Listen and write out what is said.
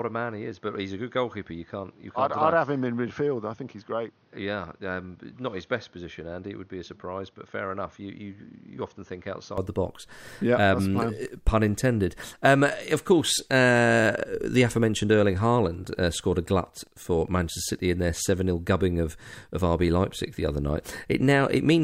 a man he is, but he's a good goalkeeper. You can't you can't. I'd, I'd have him in midfield. I think he's great. Yeah, um, not his best position, Andy. It would be a surprise, but fair enough. You you, you often think outside the box. Yeah, um, pun intended. Um, of course, uh, the aforementioned Erling Haaland uh, scored a glut for Manchester City in their seven 0 gubbing of of RB Leipzig the other night. It now it means